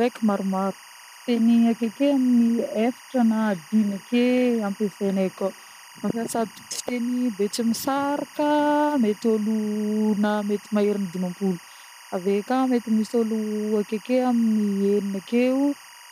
reka maromaro, fiteny akeke amina efatra na dimy ake ampeseneh akô. Mampiasa fiteny Betsimisaraka mety ôlo na mety maherin'ny dimampolo, avy akao mety misy olo akeke amin'ny enigna akeo